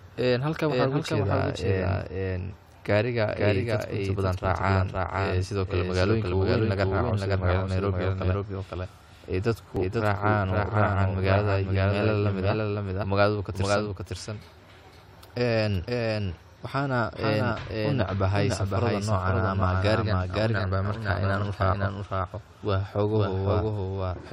een halkan waxan oga jedaa een gariga ay dadku inta badan racaan ee sidokale magaaloyinka wawaeyn laga raaco sida magaalada Nairobi oo kale ee dadku racaano oo u racaan magaaladu iyo mela lamid ah oo magaaladu katirsan waxaana een unecbahay safarada nocan ah ama garigan unecbahay marka in aan uraaco waa xogoho waa waxaad